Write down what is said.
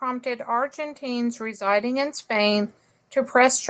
prompted Argentines residing in Spain to press